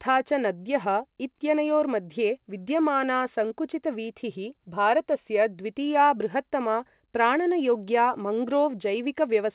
तथा च नद्यः इत्यनयोर्मध्ये विद्यमाना सङ्कुचितवीथिः भारतस्य द्वितीया बृहत्तमा प्राणनयोग्या मन्ग्रोव् जैविकव्यवस्था